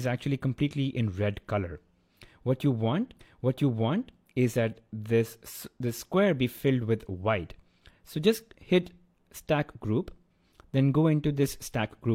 is actually completely in red color. What you want is that this, the square be filled with white. So just hit stack group, then go into this stack group